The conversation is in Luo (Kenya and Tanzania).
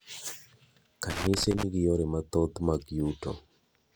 Kanise ni gi yore mathoth mag yuto.